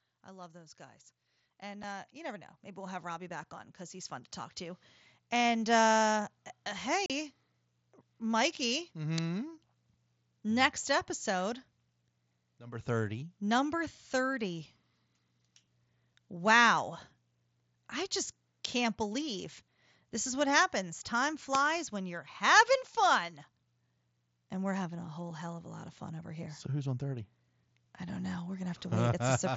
I love those guys. And uh, you never know. Maybe we'll have Robbie back on because he's fun to talk to. And uh, hey, Mikey, mm-hmm. next episode. Number 30. Number 30. Wow. I just can't believe this is what happens. Time flies when you're having fun. And we're having a whole hell of a lot of fun over here. So, who's on 30? I don't know. We're gonna have to wait. It's a